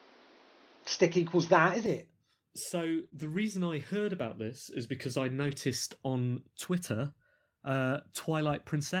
stick equals that, is it? So the reason I heard about this is because I noticed on Twitter, uh, Twilight